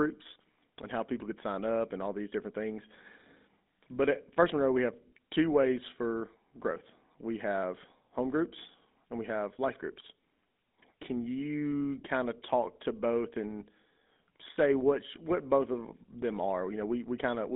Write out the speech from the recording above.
groups and how people could sign up and all these different things. But at First Monroe, we have two ways for growth we have home groups and we have life groups. Can you kind of talk to both and say which what both of them are? You know, we, we kind of we